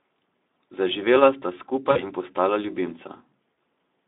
Zaživela sta skupaj in postala ljubimca.